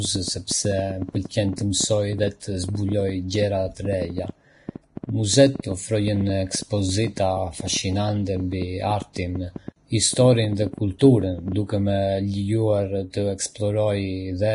muze sepse më pëlqen të mësoj dhe të zbuloj gjëra të reja. Muzetë ofrojnë ekspozita fascinante mbi artin, historinë dhe kulturën, duke më lejuar të eksploroj dhe